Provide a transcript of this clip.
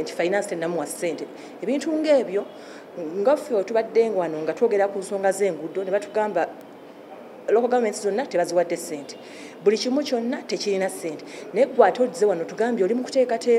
nti finance tennamu wa ssente ebintu ngaebyo ngaffe otubadde wano nga twogera ku nsonga z'enguudo ne batugamba local gavumenti zonna tebaziwadde ssente buli kimu kyonna tekirina ssente naye gwe ate ozze wano tugambye oli mu kuteekateeka